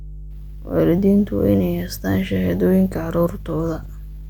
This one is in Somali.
Waalidiintu waa inay haystaan ??shahaadooyinka carruurtooda.